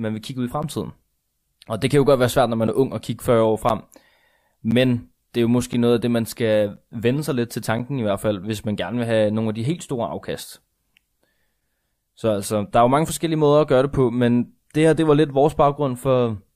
man vil kigge ud i fremtiden. Og det kan jo godt være svært, når man er ung og kigge 40 år frem. Men det er jo måske noget af det, man skal vende sig lidt til tanken i hvert fald, hvis man gerne vil have nogle af de helt store afkast. Så altså, der er jo mange forskellige måder at gøre det på, men det her, det var lidt vores baggrund for...